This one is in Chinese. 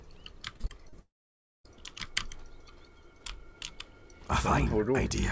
I find idea.